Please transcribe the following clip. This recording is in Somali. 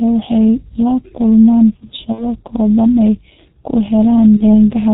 waxay la kulmaan fursado kooban oo ay ku helaan deeqaha